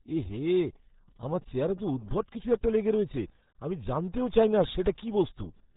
এ হে, আমার চেয়ারে তো উদ্ভট কিছু একটা লেগে রয়েছে। আমি জানতেও চাই না সেটা কি বস্তু।